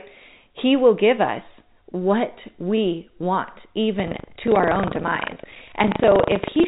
He will give us what we want, even to our own demise. And so if He